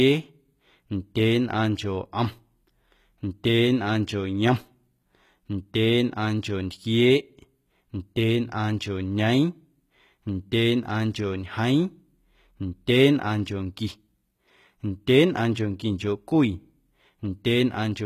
ndyeenꞌaaⁿncho ꞌom, ndyeenꞌaaⁿncho yom, ndyeenꞌaaⁿncho tquieeꞌ, ndyeenꞌaaⁿncho ñeeⁿ ndyeenꞌaaⁿncho ñjeeⁿ, ndyeenꞌaaⁿnchonqui, ndyeenꞌaaⁿnchonquincho cwii, ndyeenꞌaaⁿnchonquincho